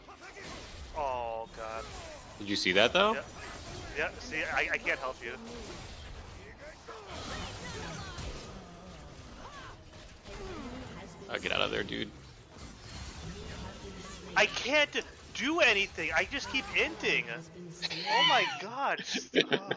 Oh, God. Did you see that, though? Yeah, yeah see, I, I can't help you. Uh, get out of there, dude. I can't do anything. I just keep inting. Oh my god.